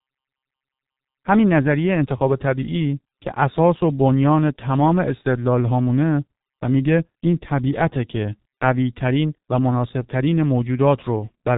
همین نظریه انتخاب طبیعی که اساس و بنیان تمام استدلال هامونه و میگه این طبیعته که قوی ترین و مناسب ترین موجودات رو